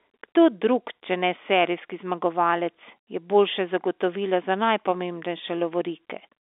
Kdo drug, če ne serijski zmagovalec, je boljše zagotovilo za najpomembnejše lovorike?